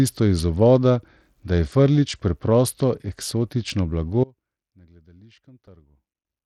tisto iz uvoda, da je Frljić preprosto eksotično blago